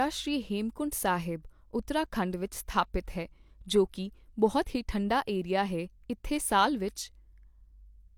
ਸ਼੍ਰੀ ਹੇਮਕੁੰਟ ਸਾਹਿਬ ਉੱਤਰਾਖੰਡ ਵਿੱਚ ਸਥਾਪਿਤ ਹੈ ਜੋ ਕੀ ਬਹੁਤ ਹੀ ਠੰਡਾ ਏਰੀਆ ਹੈ ਇੱਥੇ ਸਾਲ ਵਿੱਚ